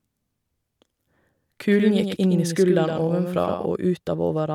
Kulen gikk inn i skulderen ovenfra og ut av